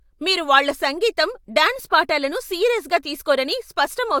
మీరు వాళ్ళ సంగీతం, డాన్స్ పాఠాలను సీరియస్గా తీస్కోరని స్పష్టం